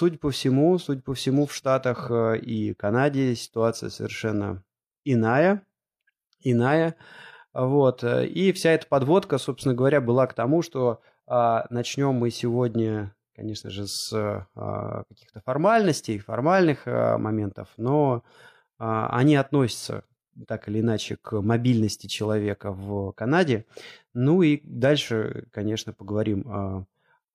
судя по всему, судя по всему, в Штатах э, и Канаде ситуация совершенно иная, иная. Вот, э, и вся эта подводка, собственно говоря, была к тому, что а, начнем мы сегодня конечно же, с э, каких-то формальностей, формальных э, моментов, но э, они относятся так или иначе к мобильности человека в Канаде. Ну и дальше, конечно, поговорим о,